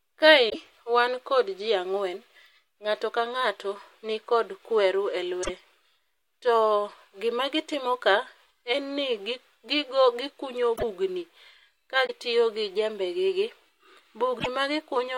Kaeni, wan kod jii ang'wen, ng'ato ka ng'ato ni kod kweru e lwete. To, gima gitimo ka en ni gikunyo bugni ka gitiyo gi jembe gigi. Bugni ma gikunyogi,